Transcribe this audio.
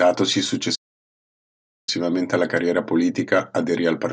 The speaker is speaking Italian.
Datosi successivamente alla carriera politica, aderì al